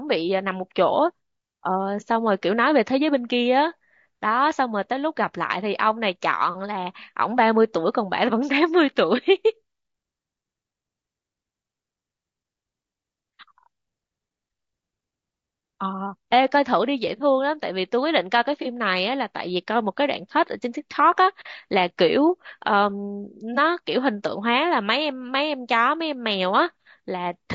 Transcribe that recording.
bị ờ, nằm một chỗ ờ, xong rồi kiểu nói về thế giới bên kia á đó xong rồi tới lúc gặp lại thì ông này chọn là ổng ba mươi tuổi còn bà vẫn tám mươi tuổi Ờ, ê coi thử đi dễ thương lắm tại vì tôi quyết định coi cái phim này á là tại vì coi một cái đoạn cut ở trên TikTok á là kiểu ờm, nó kiểu hình tượng hóa là mấy em mấy em chó mấy em mèo á là